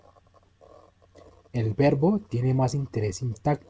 El verbo tiene más interés sintáctico